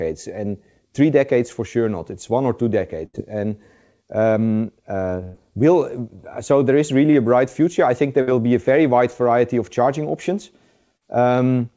decades, and three decades for sure not. It's one or two decades, and um, uh, will so there is really a bright future. I think there will be a very wide variety of charging options. Um,